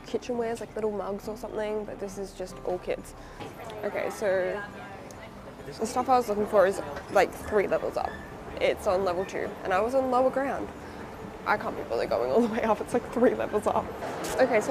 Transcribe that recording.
kitchenwares, like little mugs or something, but this is just all kids. Okay, so the stuff I was looking for is like three levels up. It's on level two, and I was on lower ground. I can't be really going all the way up, it's like three levels up. Okay, so